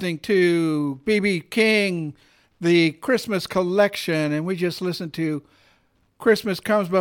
to BB King, the Christmas collection, and we just listened to Christmas Comes But